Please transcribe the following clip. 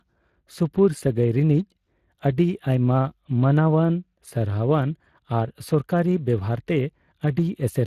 ᱥᱩᱯᱩᱨᱥᱟᱜᱟᱹᱭ ᱨᱤᱱᱤᱡ ᱟᱹᱰᱤᱟᱭᱢᱟ ᱢᱟᱱᱟᱣᱟᱱ, ᱥᱟᱨᱦᱟᱣᱟᱱ ᱟᱨ ᱥᱚᱨᱠᱟᱨᱤ ᱵᱮᱵᱦᱟᱨ ᱛᱮ ᱟᱹᱰᱤ ᱮᱥᱮᱨ